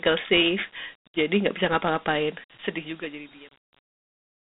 save jadi nggak bisa ngapa-ngapain sedih juga jadi diam waktu itu